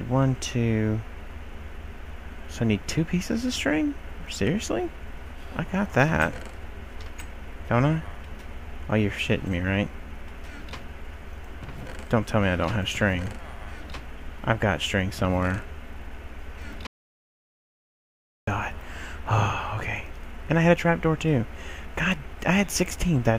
one, two. So I need two pieces of string? Seriously? I got that. Don't I? Oh, you're shitting me, right? Don't tell me I don't have string. I've got string somewhere. God. Oh, okay. And I had a trapdoor too. God, I had 16. That's